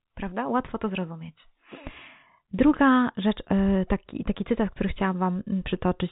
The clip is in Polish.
prawda? Łatwo to zrozumieć. Druga rzecz, e, taki, taki cytat, który chciałam Wam przytoczyć,